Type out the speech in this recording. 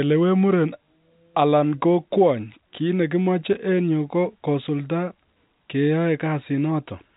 kelewen muren alan ko kwony, kit ne kimoche en yu ko kisulda keyoe kasinoton."